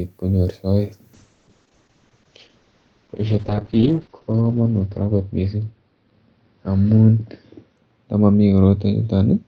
konyor soet. Boisiet ab kii kobo komonut kora kot missing amun ndamomii korotwechuton ih